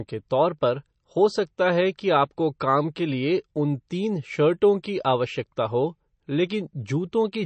के तौर पर, हो सकता है कि आपको काम के लिए उन तीन शर्टों की आवश्यकता हो, लेकिन जूतों की